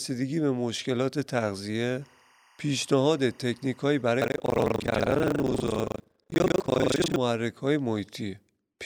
رسیدگی به مشکلات تغذیه پیشنهاد تکنیکهایی برای آرام کردن نوزاد یا کاهش محرک های